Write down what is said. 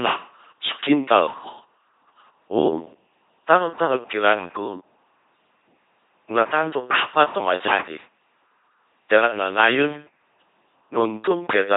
tana su kintalko wo taru tarukiran ku natantu apatu majadi tera' nanayun nutungker